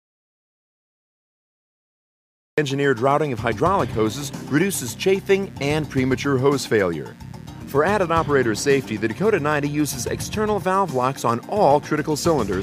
less engineered routing of hydraulic hoses reduces chafing and premature hose failure. For added operator safety, the Dakota 90 uses external valve locks on all critical cylinders